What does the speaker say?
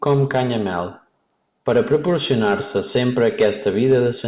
com Canyamel, per a proporcionar-se sempre aquesta vida de